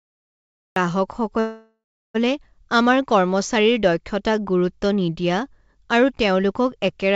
গ্ৰাহকসকলে আমাৰ কৰ্মচাৰীৰ দক্ষতাক গুৰুত্ব নিদিয়া আৰু তেওঁলোকক